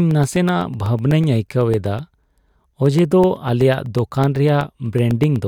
ᱱᱟᱥᱮᱱᱟᱜ ᱵᱷᱟᱵᱽᱱᱟᱧ ᱟᱹᱭᱠᱟᱹᱣ ᱮᱫᱟ ᱚᱡᱮᱫᱚ ᱟᱞᱮᱭᱟᱜ ᱫᱳᱠᱟᱱ ᱨᱮᱭᱟᱜ ᱵᱨᱮᱱᱰᱤᱝ